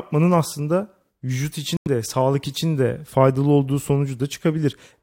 yapmanın aslında vücut için de sağlık için de faydalı olduğu sonucu da çıkabilir.